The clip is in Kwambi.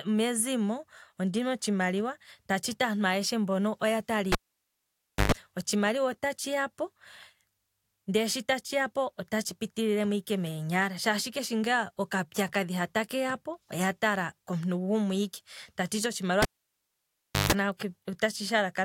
mezimo ndele ondina otshimaliwa, tatshiti aantu oya tala otshimaliwa ota tshiyapo, ndee shi tatshiyapo, ota tshi pitililemo ike meenyala, shaashi keshe ngaa okaupyakadhi ta keya oya tala komuntu gumwe ike, tatshiti otshimaliwa tshi shalakanapo